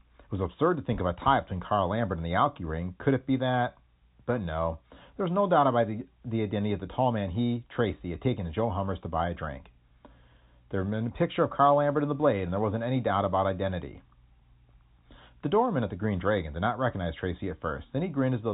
It was absurd to think of a tie between Carl Lambert and the Alki ring. Could it be that? But no. There was no doubt about the, the identity of the tall man he, Tracy, had taken to Joe Hummer's to buy a drink. There had been a picture of Carl Lambert in the blade, and there wasn't any doubt about identity. The doorman at the Green Dragon did not recognize Tracy at first. Then he grinned as though